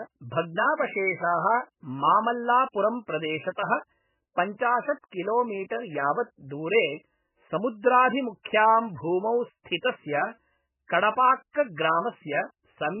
भग्नावशेषाः मामल्लापुरम्प्रदेशतः पञ्चाशत् किलोमीटर् यावद् दूरे समुद्राभिमुख्यां भूमौ स्थितस्य कडपाक्कम् ग्रामस्य